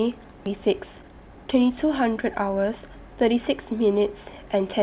eighty six twenty two hundred hours thirty six minutes and ten